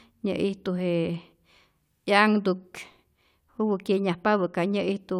nyä'ijtu je 'yanhtuk juwä kyenyajpapä ka nyä'ijtu